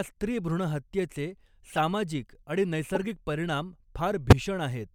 स्त्री भ्रूणहत्येचे सामाजिक आणि नैसर्गिक परिणाम फार भीषण आहेत.